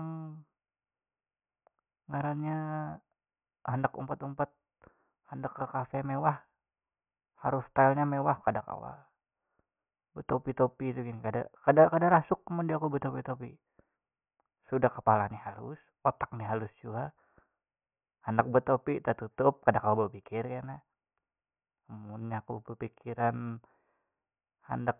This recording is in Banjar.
yang ngarannya handak umpat umpat handak ke kafe mewah harus stylenya mewah kada kawa betopi topi tu gin kada kada kada rasuk mun di aku betopi topi sudah kepalanya halus otak ni halus jua handak betopi tatutup kada kawa bepikir kena munnya aku bepikiran handak